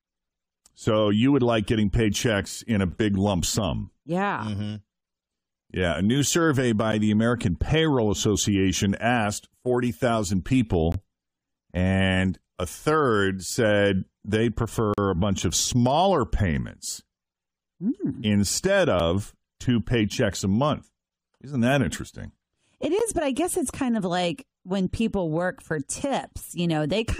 So you would like getting paychecks in a big lump sum. Yeah. Mm-hmm. Yeah. A new survey by the American Payroll Association asked 40,000 people, and a third said they prefer a bunch of smaller payments mm. instead of two paychecks a month. Isn't that interesting? It is, but I guess it's kind of like when people work for tips, you know, they kind